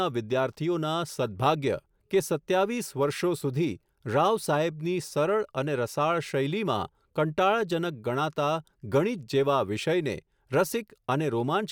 ના વિદ્યાર્થીઓના, સદ્ભાગ્ય, કે, સત્યાવીસ વર્ષો સુધી, રાવસાહેબની, સરળ, અને રસાળ શૈલીમાં, કંટાળાજનક ગણાતાં, ગણિત જેવા વિષયને, રસિક અને રોમાંચકારી